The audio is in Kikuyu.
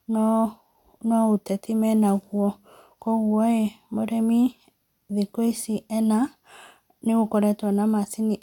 no ũteti me naguo. Koguo rĩ, mũrĩmi thikũ ici nĩ gũkoretwo na macini